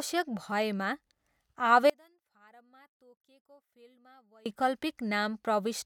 आवश्यक भएमा, आवेदन फारममा तोकिएको फिल्डमा वैकल्पिक नाम प्रविष्ट